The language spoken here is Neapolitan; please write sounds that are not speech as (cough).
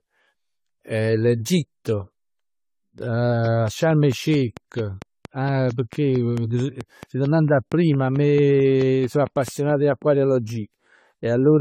è l'Egitto (hesitation) Sharm el- Sheik, (hesitation) pecchè ritornando a prima (hesitation) so appassionato 'e acquariologia. E (hesitation)